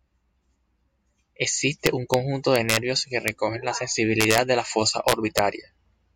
Existe un conjunto de nervios que recogen la sensibilidad de la fosa orbitaria.